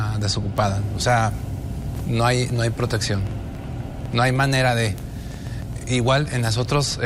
desocupada. O sea, no hay, no hay protección. No hay manera de. Igual en las otros,